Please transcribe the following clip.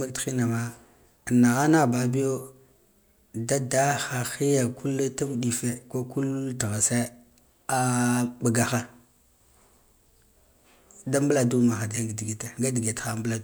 dihinama an nig hana bahabigo daha higa kulata uɗife ko kultighise mɓgaka da buladu maha diganka digi te nga digen tiha butadu